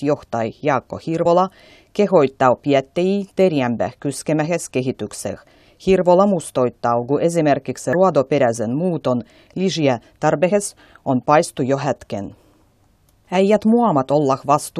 Jaakko Hirvola kehoittaa piettäjiä terjämpä kyskemähes kehitykseh. Hirvola mustoittaa, kun esimerkiksi ruodoperäisen muuton lisiä tarbehes on paistu jo hetken. Äijät muomat olla